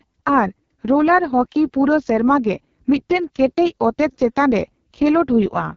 ᱟᱨ roller hockey ᱯᱩᱨᱟᱹ ᱥᱮᱨᱢᱟᱜᱮ ᱢᱤᱫᱴᱟᱝ ᱠᱮᱴᱮᱡ ᱚᱛᱮᱛ ᱪᱮᱛᱟᱱᱨᱮ ᱠᱷᱮᱞᱚᱸᱰ ᱦᱩᱭᱩᱜᱼᱟ ᱾